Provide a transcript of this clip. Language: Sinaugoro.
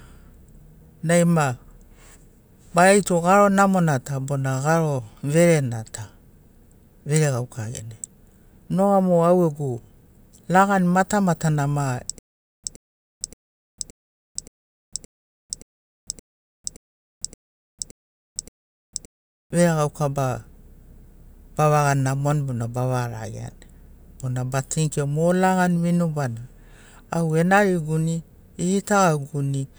Naima maitu garo namona ta bona garo verena ta veregauka gena. Nogamo au gegu lagani matamatana ma veregauka ba bavaga namoani bona bavaga rageani bona ba tanikiuni. Mo lagani vinubana au enariguni igita gauguni